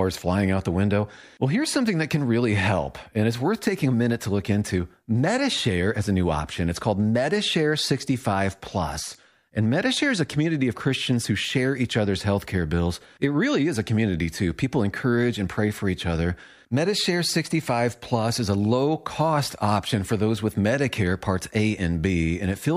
flying out the window. Well, here's something that can really help, and it's worth taking a minute to look into. MediShare as a new option. It's called MediShare 65 Plus. And MediShare is a community of Christians who share each other's healthcare bills. It really is a community, too. People encourage and pray for each other. MediShare 65 Plus is a low cost option for those with Medicare Parts A and B, and it fills